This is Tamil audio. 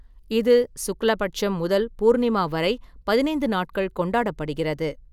இது சுக்ல பட்சம் முதல் பூர்ணிமா வரை பதினைந்து நாட்கள் கொண்டாடப்படுகிறது.